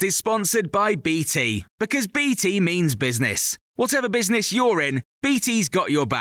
is sponsored by BT because BT means business. Whatever business you're in, BT's got your